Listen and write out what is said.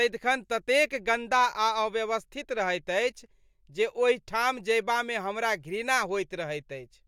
सदिखन ततेक गन्दा आ अव्यवस्थित रहैत अछि जे ओहिठाम जयबामे हमरा घृणा होइत रहैत अछि।